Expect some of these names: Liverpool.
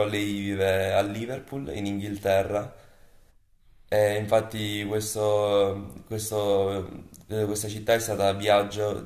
lei vive a Liverpool, in Inghilterra. E infatti questo, questo- eh, questa città è stata viaggio